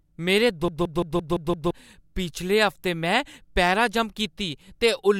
मेरे पिछले हफ्ते में पैराजंप कीती ते